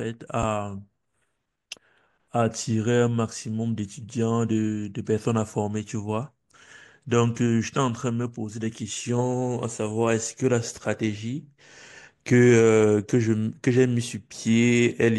fait, à, à attirer un maximum d'étudiants, de, de personnes à former, tu vois. Donc, euh, j'étais en train de me poser des questions, à savoir, est-ce que la stratégie que, euh, que je, m- que j'ai mis sur pied est